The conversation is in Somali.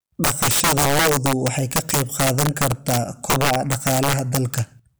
Dhaqashada lo'du waxay ka qayb qaadan kartaa kobaca dhaqaalaha dalka.